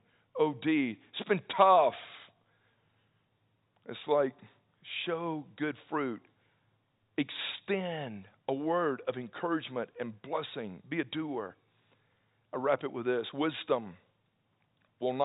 OD. It's been tough. It's like show good fruit, extend a word of encouragement and blessing, be a doer. I wrap it with this wisdom will